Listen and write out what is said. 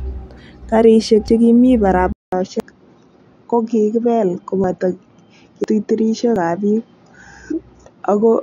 karishek che kimi barabaroshek ko kikipel kopoto ketui tirishok ap pik ako